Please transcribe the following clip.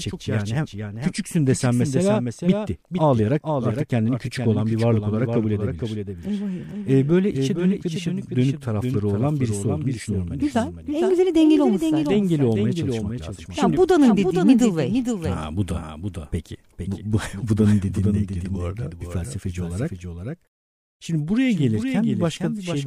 çok gerçekçi yani hem küçüksün desen mesela bitti ağlayarak artık kendini küçük olan bir varlık olarak kabul edebilir. Eyvah eyvah. E, böyle içe dönük ve dışa dönük tarafları olan birisi olduğunu düşünüyorum ben. Güzel. En güzeli dengeli olması zaten. Dengeli olmaya çalışmak lazım. Şimdi, ya Buda'nın dediği middle way. Ha Buda. Peki. Bu, bu, Buda'nın dediğini de ekledi bu arada bir felsefeci olarak. Şimdi buraya gelirken bir başka